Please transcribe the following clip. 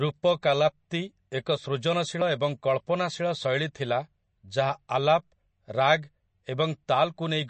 ରୂପକାଲାପ୍ତି ଏକ ସୃଜନଶୀଳ ଏବଂ କଳ୍ପନାଶୀଳ ଶୈଳୀ ଥିଲା ଯାହା ଆଲାପ୍, ରାଗ୍, ଏବଂ ତାଲ୍‌କୁ ନେଇ